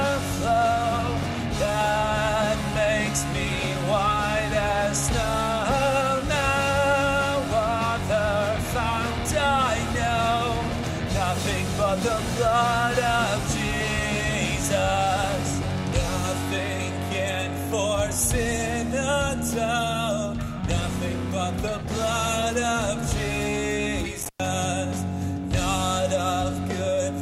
flow that makes me white as snow. No other found I know, nothing but the blood of Jesus. Nothing can force sin atone, nothing but the blood of Jesus.